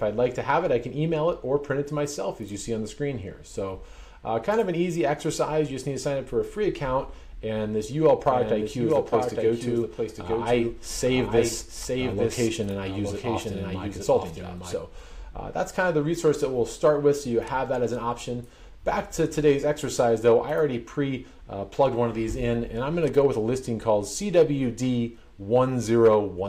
I'd like to have it, I can email it or print it to myself as you see on the screen here. So uh, kind of an easy exercise. You just need to sign up for a free account and this UL Product IQ is the place to go to. Uh, I save this uh, location and I use it often in my consulting job. So uh, that's kind of the resource that we'll start with so you have that as an option. Back to today's exercise though, I already pre-plugged one of these in and I'm gonna go with a listing called CWD1017.